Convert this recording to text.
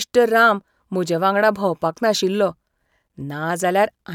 इश्ट राम म्हजेवांगडा भोंवपाक नाशिल्लो, नाजाल्यार